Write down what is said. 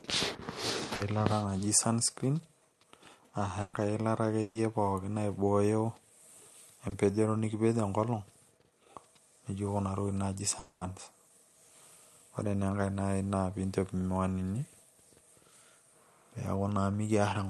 eilata naji sunscreen aashu enkay ilata akeyie pookin naibooyo empejoto nikipej enkolong nijo kuna tokitin naijo sunburns ore naa enkay naaji naa piinchop imiwanini peeku naa mikiarr